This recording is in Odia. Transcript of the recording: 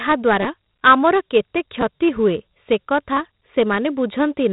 ଏହାଦ୍ଵାରା, ଆମର କେତେ କ୍ଷତି ହୁଏ ସେକଥା ସେମାନେ ବୁଝନ୍ତି